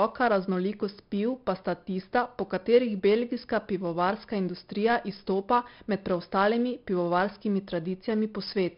široka raznolikost piv pa sta tista, po katerih belgijska pivovarska industrija izstopa med preostalimi pivovarskimi tradicijami po svetu,